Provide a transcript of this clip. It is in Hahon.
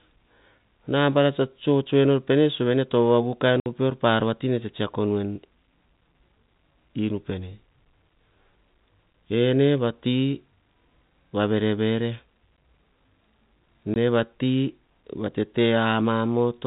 Namba tsa tsoe enor pone sovene tope tevavu kainu peoir, inu pene, ene vativa verevere ene va tiva tete amoto